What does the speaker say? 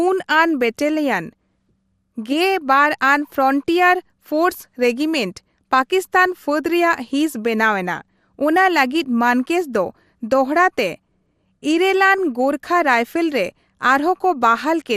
᱔ᱟᱱ battalion, ᱑᱒ᱟᱝ frontier force regiment, Pakistan ᱯᱷᱟᱹᱫ ᱨᱮᱭᱟᱜ ᱦᱤᱸᱥ ᱵᱮᱱᱟᱣ ᱮᱱᱟ, ᱚᱱᱟᱞᱟᱹᱜᱤᱫ ᱢᱟᱱᱠᱮᱥ ᱫᱚ ᱫᱚᱦᱲᱟ ᱛᱮ ᱘ᱟᱝ ᱜᱚᱨᱠᱷᱟ ᱨᱟᱭᱯᱷᱚᱞ ᱨᱮ ᱟᱨᱦᱚᱸ ᱠᱚ ᱵᱟᱦᱟᱞ